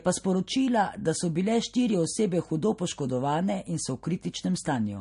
pa sporočila, da so bile štiri osebe hudo poškodovane in so v kritičnem stanju.